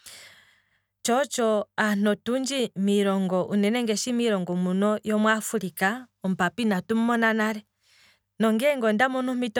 otsho otsho otundji, aantu otutshi ngashi miilongo mbino yaafrica, omupapa inatu mona nale, no ngeenge onda mono ompito